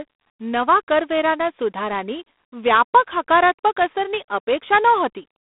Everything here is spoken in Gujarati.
નવા કરવેરાના સુધારાની વ્યાપક હકારાત્મક અસરની અપેક્ષા નહોતી.